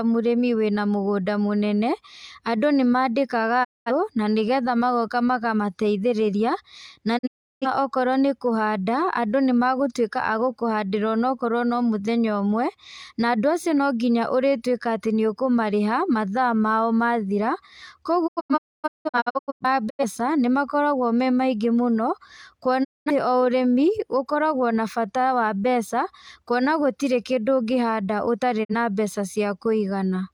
mũrĩmi wĩna mũgũnda mũnene, andũ nĩmandĩkaga nanĩgetha magoka makamateithĩrĩria, na nĩgetha okorwo nĩ kũhanda, andũ nĩmagũtwĩka agũkũhandĩra onokorwo nĩ mũthenya ũmwe, na andũ acio nonginya ũrĩtwĩka atĩ nĩũkũmarĩha mathaa mao mathira, koguo moritũ maũ ma mbeca, nĩmakoragwo me maingĩ mũno, kuona atĩ o ũrĩmi, ũkoragwo na bata wa mbeca, kuona gũtirĩ kĩndũ ũngĩhanda ũtarĩ nambeca cia kũigana.